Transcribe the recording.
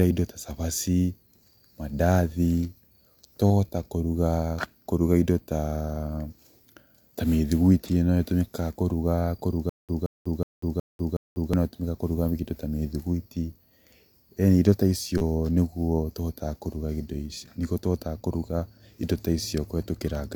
indo ta cabaci, mandathi, tũkahota kũruga indo ta mĩthuguiti nĩ tũmĩkaga kũruga, kũruga, no ĩtũmĩje kũruga indo ta mĩthuguiti, ĩnĩ indo ta icio ũguo nĩguo tũhotaga kũruga indo ta icio kũhetũkĩra